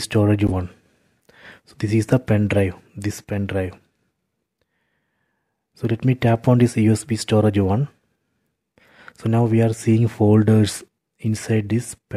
storage one so this is the pen drive this pen drive so let me tap on this usb storage one so now we are seeing folders inside this